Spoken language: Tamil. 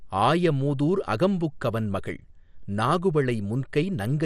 ஆய மூதூர் அகம்புக் கவன்மகள் நாகுவளை முன்கை